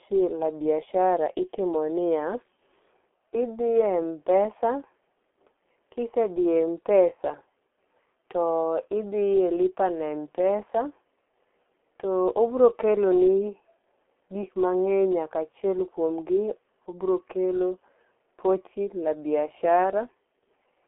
Pochi la Biashara itimo niya. Idhie MPesa. Kise dhi e MPesa to idhiye lipa na MPesa to obiro keloni gik mangeny nyaka achiel kuom gi obiro kelo Pochi la Biashara.